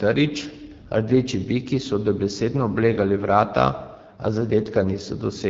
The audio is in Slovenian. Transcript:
Pintarič, rdeči biki so dobesedno oblegali vrata, a zadetka niso